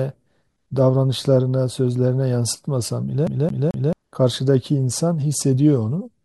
davranışlarına, sözlerine yansıtmasan bile karşıdaki insan hissediyor onu.